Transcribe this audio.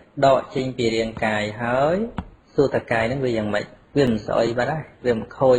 ដកចេញពីរាងកាយហើយទូតកាយហ្នឹងវាយ៉ាងម៉េចវាមិនស្អុយបាត់ហើយវាមិនខូច